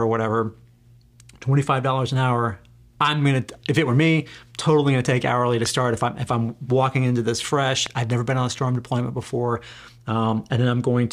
or whatever, $25 an hour, I'm gonna, if it were me, totally gonna take hourly to start. If I'm if I'm walking into this fresh, I've never been on a storm deployment before, um, and then I'm going